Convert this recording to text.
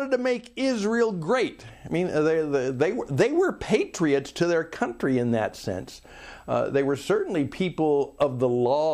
to make Israel great. I mean, uh, they, they, they, were, they were patriots to their country in that sense. Uh, they were certainly people of the law